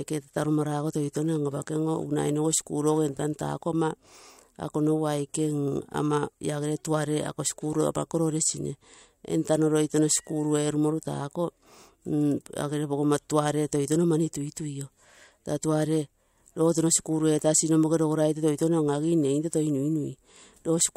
Aike tataru mara ogo toi touno an apakenoo, nagai nogo skul ogo entano takoo pogoma akonogu aike ana elgere tuare ako skul ama koro lesine entano loi touno skul erumonu taako iaa gere pogoma tuare toi touno mani tuituio. Taa tuare loo touno skul etasi egu nomoge toitouno an agi nne nomoge toi sinto nuinui. Loo skul